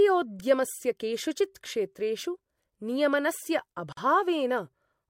वित्तीयोद्यमस्य केषुचित् क्षेत्रेषु नियमनस्य अभावेन अहं